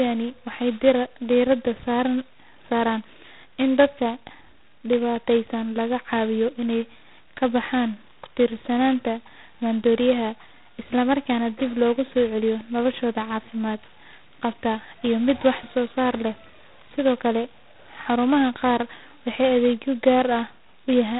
waxay diiradda saaraan in dadka dhibaataysan laga caawiyo inay ka baxaan ku tiirsanaanta maandooriyaha, isla markaana dib loogu soo celiyo noloshooda caafimaad qabta iyo mid wax soo saar leh. Sidoo kale, xarumaha qaar waxay adeegyo gaar ah